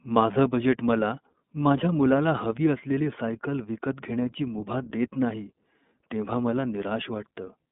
माझं बजेट मला माझ्या मुलाला हवी असलेली सायकल विकत घेण्याची मुभा देत नाही तेव्हा मला निराश वाटतं.